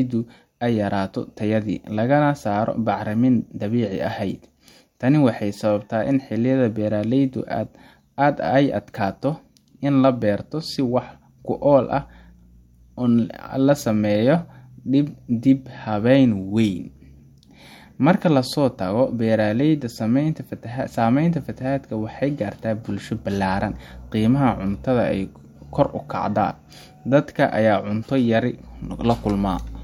ciiddu ay yaraato tayadeedii, lagana saaro bacrimintii dabiiciga ahayd. Tani waxay sababtaa in xilli beereedyo kale ay adkaato in la beerto si wax ku ool ah la sameeyo dib u habeyn weyn. Marka laga soo tago beeraleyda, saameynta fatahaadda waxay gaartaa bulsho ballaaran qiimaha cuntada ayaa kor u kaca, dadka ayaa cunto yari la kulma,